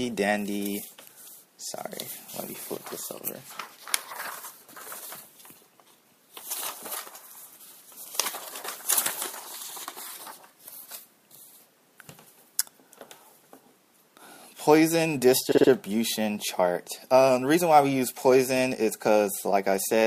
dandy, sorry, let me flip this over. Poisson distribution chart. Um, the reason why we use Poisson is because, like I said,